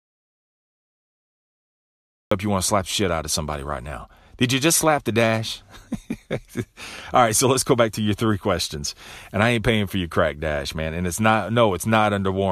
up you want to slap shit out of somebody right now? Did you just slap the dash? All right, so let's go back to your three questions. And I ain't paying for your crack dash, man. And it's not, no, it's not under